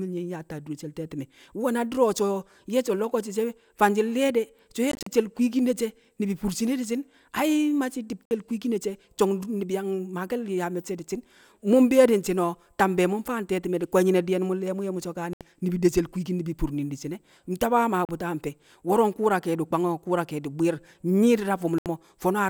nyo̱o̱ ta̱ dṵre̱ chlte̱ti̱me̱ nwe̱na̱ dṵro̱ nli̱ga̱de̱ fo̱no̱ nye̱cho̱ ni̱bi̱ fṵr chi̱ne̱ na̱ che̱l kwi̱gi̱n ne̱ che̱wo̱? ma̱nge̱, mṵng bi̱yo̱bṵ di̱chi̱n be̱ mṵng fa̱a̱nka̱m te̱ti̱me̱, fo̱no̱ di̱ye̱n mṵng li̱ye̱ fo̱no̱ mṵcho̱ ni̱bi̱ de̱ che̱l kwi̱gi̱n ni̱bi̱ ni̱bi̱ fṵr ni̱ng di̱chi̱ e̱ nma̱a̱ we̱ bṵti̱ nfe̱? wo̱ro̱ nkṵra̱ ke̱di̱ Kwa̱ng o̱ nkṵra̱ ke̱di̱ bwi̱i̱r, nyi̱i̱ di̱r a̱ fi̱m mo̱ fo̱no̱